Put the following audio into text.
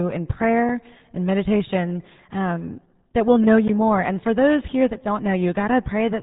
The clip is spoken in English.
in prayer, in meditation, um, that will know you more. And for those here that don't know you, God, I pray that